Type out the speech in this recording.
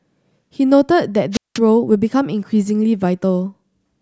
he noted that role will become increasingly vital